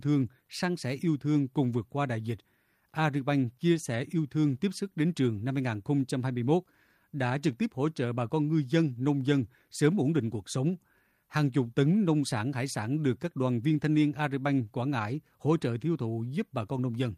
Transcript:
thương, san sẻ yêu thương cùng vượt qua đại dịch. Agribank chia sẻ yêu thương tiếp sức đến trường năm 2021 đã trực tiếp hỗ trợ bà con ngư dân, nông dân sớm ổn định cuộc sống. Hàng chục tấn nông sản hải sản được các đoàn viên thanh niên Agribank Quảng Ngãi hỗ trợ tiêu thụ giúp bà con nông dân